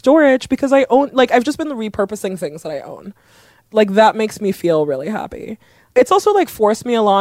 storage because I own like I've just been repurposing things that I own. Like that makes me feel really happy. It's also like forced me a lot